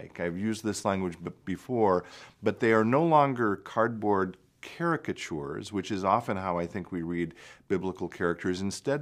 I've used this language before, but they are no longer cardboard caricatures, which is often how I think we read biblical characters. Instead,